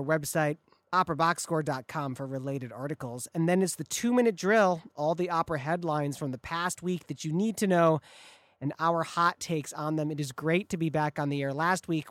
website, operaboxscore.com for related articles. And then it's the two minute drill, all the opera headlines from the past week that you need to know, and our hot takes on them. It is great to be back on the air. Last week